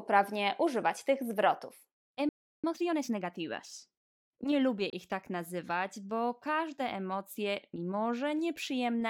poprawnie używać tych zwrotów. Emociones negativas. Nie lubię ich tak nazywać, bo każde emocje, mimo że nieprzyjemne,